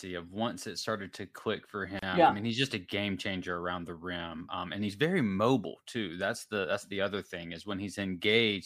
of once it started to click for him. Yeah. I mean, he's just a game changer around the rim. Um, and he's very mobile too. That's the that's the other thing is when he's engaged,